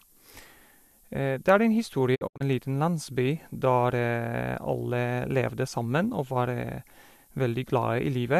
Det er en historie om en liten landsby der alle levde sammen og var veldig glade i livet.